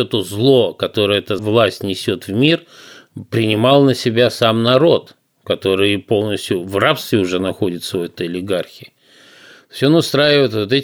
то зло, которое эта власть несет в мир, принимал на себя сам народ, который полностью в рабстве уже находится у этой олигархии. Все настраивают вот эти